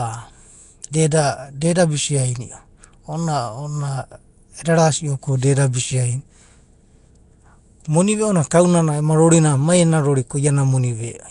da eda bisi ai nio, ona ona eda rasio ko da eda bisi ai nio. Moni veo na kaurana ema roriva, mai ena rori ko iana roni veo